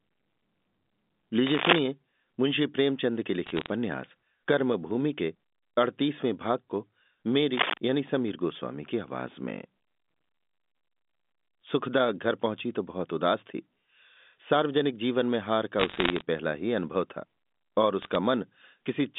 लीजिए सुनिए मुंशी प्रेमचंद के लिखे उपन्यास कर्मभूमि के अड़तीसवें भाग को मेरी यानी समीर गोस्वामी की आवाज में सुखदा घर पहुंची तो बहुत उदास थी सार्वजनिक जीवन में हार का उसे ये पहला ही अनुभव था और उसका मन किसी